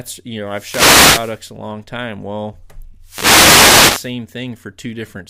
you know, I've shot your products a long time. Well, if I get that same thing for two different